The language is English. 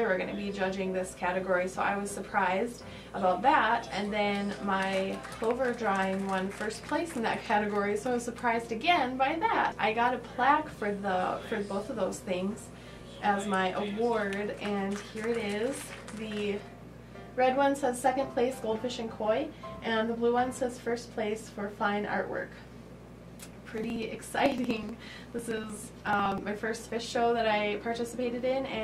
were going to be judging this category, so I was surprised about that. And then my clover drawing won first place in that category, so I was surprised again by that. I got a plaque for the for both of those things as my award, and here it is. The Red one says second place goldfish and koi, and the blue one says first place for fine artwork. Pretty exciting. This is um, my first fish show that I participated in and